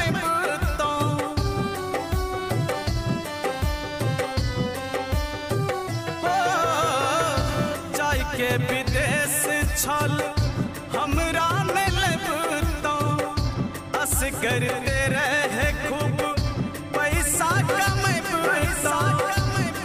कमेबतो जाई के विदेश छल हमरा ने लेबतो अस करते रह